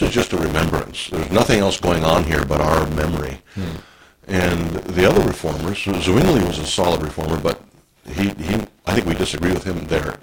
is just a remembrance. There's nothing else going on here but our memory. Hmm. And the other reformers, Zwingli was a solid reformer, but he, he, I think we disagree with him there